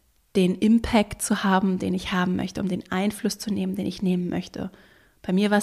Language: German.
den Impact zu haben, den ich haben möchte, um den Einfluss zu nehmen, den ich nehmen möchte. Bei mir war